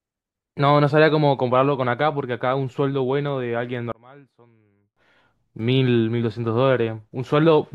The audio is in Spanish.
No, no sabría cómo compararlo con acá, porque acá un sueldo bueno de alguien normal son mil, mil doscientos dólares. Un sueldo